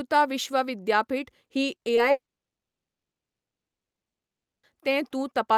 विश्व विद्यापीठ ही एआयसीटीई तें तूं